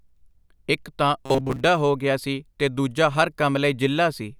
ਇੱਕ ਤਾਂ ਉਹ ਬੁੱਢਾ ਹੋ ਗਿਆ ਸੀ ਤੇ ਦੂਜਾ ਹਰ ਕੰਮ ਲਈ ਜਿੱਲ੍ਹਾ ਸੀ.